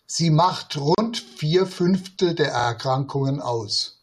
Sie macht rund vier Fünftel der Erkrankungen aus.